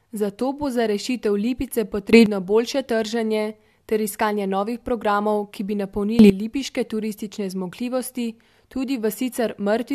Zato bo za rešitev Lipice potrebno boljše trženje ter iskanje novih programov, ki bi napolnili lipiške turistične zmogljivosti tudi v sicer mrtvi